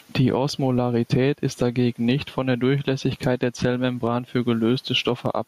Die Osmolarität ist dagegen nicht von der Durchlässigkeit der Zellmembran für gelöste Stoffe